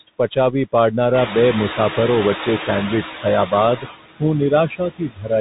પચાવી પાડનારા બે મુસાફરો વચ્ચે સેન્ડવિચ થયા બાદ હું નિરાશાથી ભરાઈ